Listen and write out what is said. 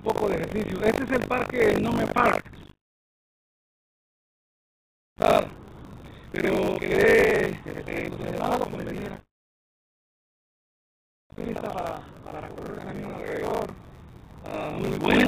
poco de ejercicio. Este es el parque, el Nome Park, pasada. Pero quedé este, entusiasmado con venir aquí. pista para, para correr también alrededor. Ah, muy bueno